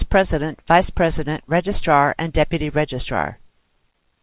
president, vice-president, registrar and deputy registrar.